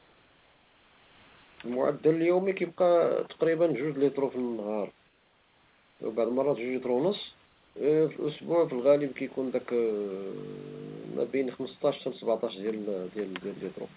المعدل اليومي كيبقا تقريبا جوج د ليطرو فالنهاربعد المرات جوج د ليطرو ونص غير في الاسبوع الغالب كيكون داك ما بين خمسطاش حتى لسبعطاش ديال اطرو